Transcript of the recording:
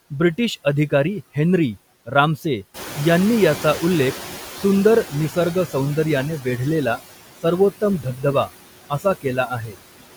British अधिकारी Henry, Ramsay यांनी याचा उल्लेख सुंदर निसर्गसौंदर्याने वेढलेला सर्वोत्तम धबधबा असा केला आहे.